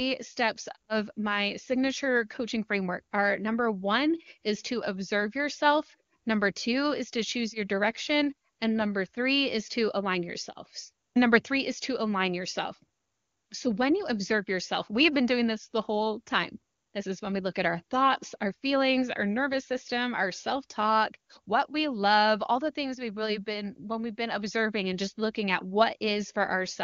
steps of my signature coaching framework are number one is to observe yourself, number two is to choose your direction, and number three is to align yourselves. Number three is to align yourself. So, when you observe yourself, we have been doing this the whole time. This is when we look at our thoughts, our feelings, our nervous system, our self talk, what we love, all the things we've really mm-hmm. been, when we've been observing and just looking at what is for ourselves